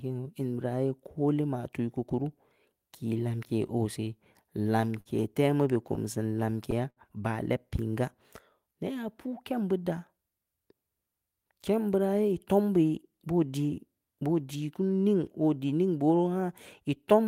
kiin guu? In beu raa ye koole ma tuu ya keu ku ruu, kii lamke oo seh, lamke temu beh kum siin lamkeya, baa leb piin gaa, neh aah puu kem beud yaa, kem beu raa ye ii tom buii, boo dii kunu, ning oo dii ningha boo ruu. haa tom